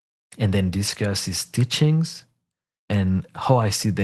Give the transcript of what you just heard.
and then discuss his teachings and how I see them